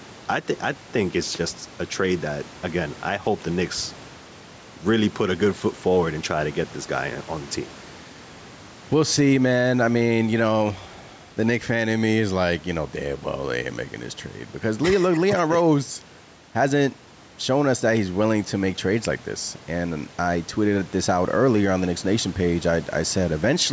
I think I think it's just a trade that again, I hope the Knicks really put a good foot forward and try to get this guy on the team. We'll see, man. I mean, you know, the Nick fan in me is like, you know, damn well they ain't making this trade because Leon, look, Leon Rose hasn't shown us that he's willing to make trades like this. And I tweeted this out earlier on the Knicks Nation page. I, I said, eventually,